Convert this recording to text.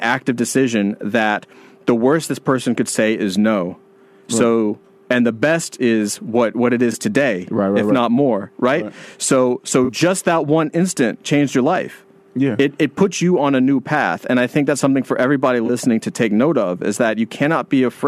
active decision that the worst this person could say is no. Right. So and the best is what what it is today, right, right, if not more, right? So so just that one instant changed your life yeah. it, it puts you on a new path. And I think that's something for everybody listening to take note of is that you cannot be